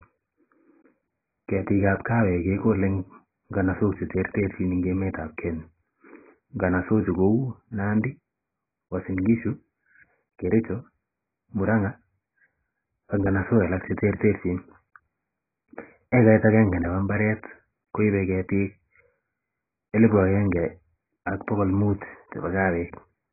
Ketikab kawek kekole eng nganasok cheterterchin eng emetab kenya nganasochu kou nandi uasingishu, kericho, muranga ak nganasok alak cheterterchin. Ekait agenge nebo mbaret koibe ketik elbu agenge ak bokol mut chwbo kawek.